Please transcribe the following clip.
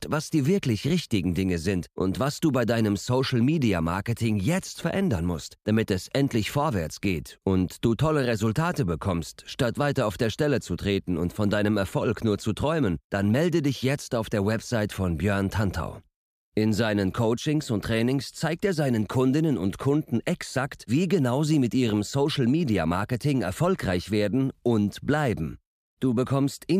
was die wirklich richtigen Dinge sind und was du bei deinem Social Media Marketing jetzt verändern musst, damit es endlich vorwärts geht und du tolle Resultate bekommst, statt weiter auf der Stelle zu treten und von deinem Erfolg nur zu träumen, dann melde dich jetzt auf der Website von Björn Tantau. In seinen Coachings und Trainings zeigt er seinen Kundinnen und Kunden exakt, wie genau sie mit ihrem Social Media Marketing erfolgreich werden und bleiben. Du bekommst